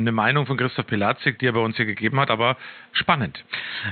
eine Meinung von Christoph Pilatzik, die er bei uns hier gegeben hat, aber spannend.